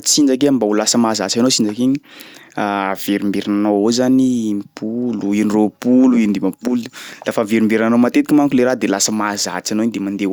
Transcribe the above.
tsinjaky e mba ho lasa mahazatry anao tsinjaky igny averimberinanao avao zany impolo, indroapolo, indimampolo. Lafa averimberinanao matetiky manko le raha de lasa mahazatry anao igny de mandeha